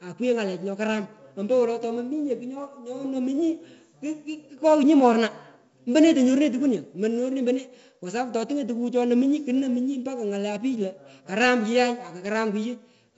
akwingoi ngalechi nyokaram ompowolo tomominye kung nyo nyonomunyi ku kukoghoch nyi moruna mpone tomenyorunanyitukunyo menyorunenyi mpone kwa sapu totungonyi tukuchona nomunyi kunomunyi mpaka ngala pich lo karam chichay akukaram kuyu